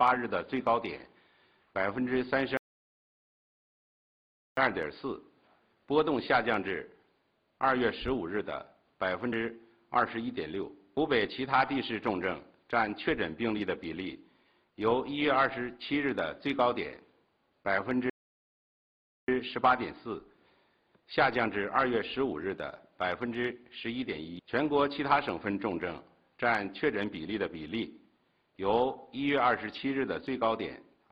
八日的最高点百分之三十二点四，波动下降至二月十五日的百分之二十一点六。湖北其他地市重症占确诊病例的比例。由一月二十七日的最高点百分之十八点四，下降至二月十五日的百分之十一点一。全国其他省份重症占确诊比例的比例，由一月二十七日的最高点